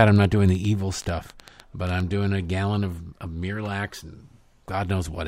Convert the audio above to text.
God I'm not doing the evil stuff, but I'm doing a gallon of, of Miralax and God knows what